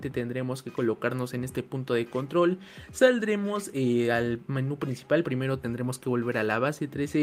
tendremos que colocarnos en este punto de control. Saldremos eh, al menú principal, primero tendremos que volver a la base 13. E.